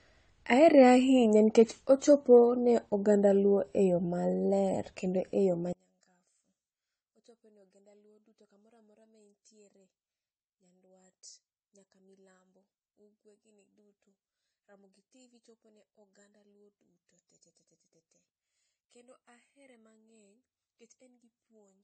Ahere ahinya nikech ochopo ne oganda luo e yo maler kendo e yo manyangaf. Ochopone oganda luo duto kamora mora maintiere, nyandwat nyaka milambo, ugwe gini duto, ramogi tv jopone oganda luo duto tetete. Kendo ahere mang'eny nikech en gi puonj,